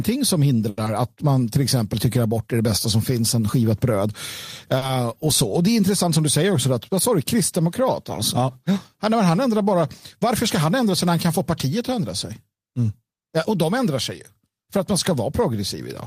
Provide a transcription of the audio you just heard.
ingenting som hindrar att man till exempel tycker abort är det bästa som finns, en skivat bröd. Uh, och så. Och det är intressant som du säger också, att, vad sa du, kristdemokrat alltså? Ja. Han, han ändrar bara, varför ska han ändra sig när han kan få partiet att ändra sig? Mm. Uh, och de ändrar sig ju, för att man ska vara progressiv idag.